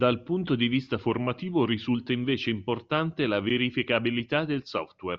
Dal punto di vista formativo risulta invece importante la verificabilità del software.